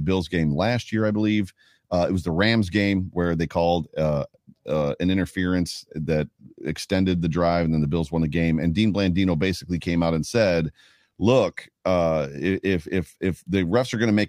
Bills game last year, I believe. Uh, it was the Rams game where they called uh, uh, an interference that extended the drive, and then the Bills won the game. And Dean Blandino basically came out and said, "Look, uh, if if if the refs are going to make